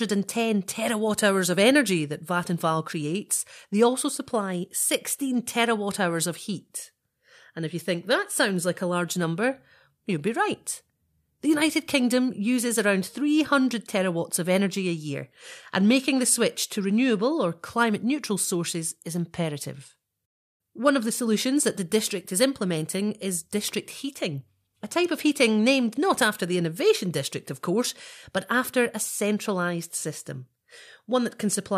110 terawatt hours of energy that Vattenfall creates, they also supply 16 terawatt hours of heat. And if you think that sounds like a large number, you'd be right. The United Kingdom uses around 300 terawatts of energy a year, and making the switch to renewable or climate neutral sources is imperative. One of the solutions that the district is implementing is district heating, a type of heating named not after the Innovation District, of course, but after a centralised system. One that can supply